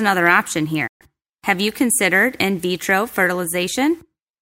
another option here. Have you considered in vitro fertilization?